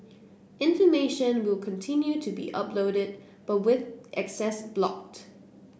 information will continue to be uploaded but with access blocked